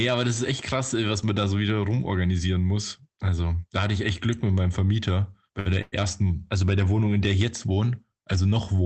aber das ist echt krass, was man da so wieder rumorganisieren muss. Also, da hatte ich echt Glück mit meinem Vermieter bei der ersten, also bei der Wohnung, in der ich jetzt wohne, also noch